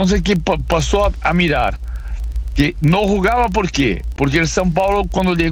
que passou a, a mirar. Que não jogava por quê? Porque São Paulo, quando